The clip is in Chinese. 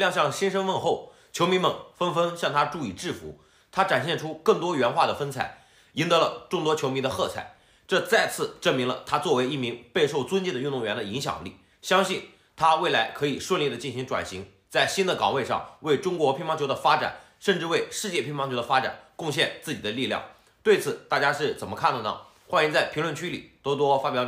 亮相新生问后，球迷们纷纷向他致以祝福，他展现出更多元化的风采，赢得了众多球迷的喝彩。这再次证明了他作为一名备受尊敬的运动员的影响力。相信。他未来可以顺利的进行转型，在新的岗位上为中国乒乓球的发展，甚至为世界乒乓球的发展贡献自己的力量。对此，大家是怎么看的呢？欢迎在评论区里多多发表